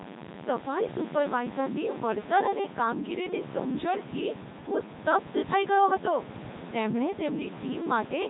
સફાઈ સુપરવાઇઝરની વળતર અને કામગીરીની સમજણથી હું સ્તબ્ધ થઈ ગયો હતો. તેમણે તેમની ટીમ માટે